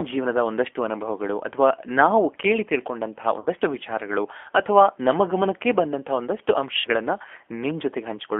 ಜೀವನದ ಒಂದಷ್ಟು ಅನುಭವಗಳು ಅಥವಾ ನಾವು ಕೇಳಿ ತಿಳ್ಕೊಂಡಂತಹ ಒಂದಷ್ಟು ವಿಚಾರಗಳು ಅಥವಾ ನಮ್ಮ ಗಮನಕ್ಕೆ ಬಂದಂಥ ಒಂದಷ್ಟು ಅಂಶಗಳನ್ನು ನಿಮ್ಮ ಜೊತೆಗೆ ಹಂಚಿಕೊಳ್ಳೋದ್ರ